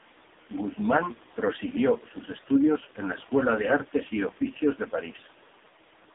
Guzmán prosiguió sus estudios en la Escuela de Artes y Oficios de París.